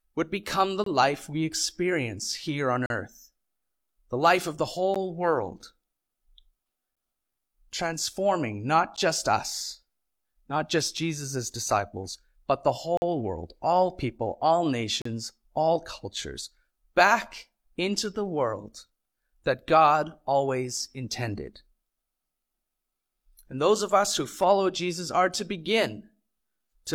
would become the life we experience here on earth, the life of the whole world, transforming not just us, not just Jesus' disciples, but the whole world, all people, all nations, all cultures, back into the world that God always intended. And those of us who follow Jesus are to begin to